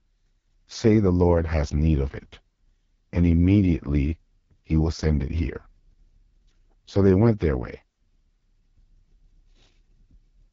Say the Lord has need of it. And immediately he will send it here. So they went their way.